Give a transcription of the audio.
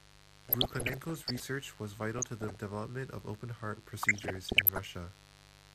Brukhonenko's research was vital to the development of open-heart procedures in Russia.